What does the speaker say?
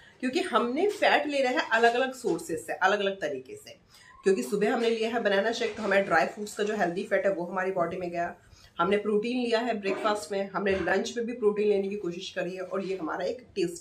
क्योंकि हमने फैट ले रहा है अलग अलग सोर्सेज से अलग अलग तरीके से क्योंकि सुबह हमने लिया है बनाना शेक तो हमारे ड्राई फ्रूट्स का जो हेल्दी फैट है वो हमारी बॉडी में गया हमने प्रोटीन लिया है ब्रेकफास्ट में हमने लंच में भी प्रोटीन लेने की कोशिश करी है और ये हमारा एक टेस्टी